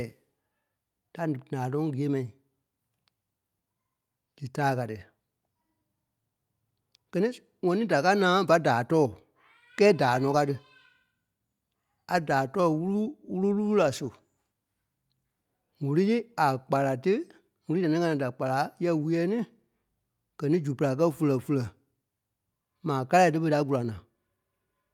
Da ǹaa nɔ́ ŋí gîe mɛi. Dítaa ka tí. Gɛ̀ ní, ŋɔni da káa naa va daa tɔ̂ɔ: kɛ́ɛ daa nɔ́ ká tí. A daa tɔ̂ɔ wuru wúru lula su. ŋ̀urii a kpala tí, ŋurii da-ni-ŋa da kpala yɛ̂ɛ wúyɛ ni, gɛ̀ ní zu-pere a kɛ̂ fùulɛ-fulɛ. Maa kala ti ɓe da gula naa.